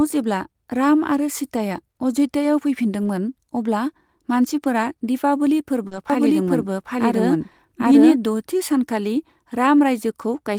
जेब्ला राम आरो सीताया अय'ध्यायाव फैफिनदोंमोन, अब्ला मानसिफोरा दीपावली फोरबो फालिदोंमोन, आरो बिनि द'थि सानखालि राम रायजोखौ